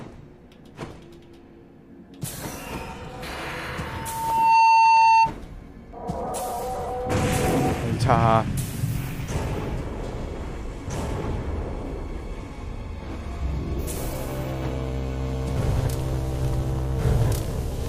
Alter.